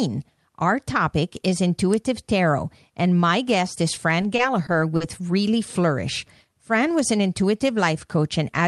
Our topic is intuitive tarot, and my guest is Fran Gallagher with Really Flourish. Fran was an intuitive life coach and